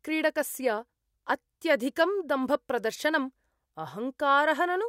क्रीडकस्य अत्यधिकं दम्भप्रदर्शनम् अहंकारः ननु।